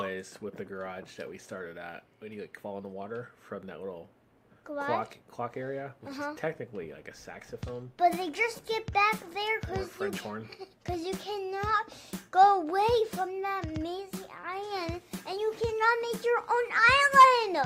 place with the garage that we started at when you like fall in the water from that little clock clock, area, which uh -huh. is uh-huh. technically like a saxophone. But they just get back there because French you, horn. Because you cannot go away from that mazy island, and you cannot make your own island.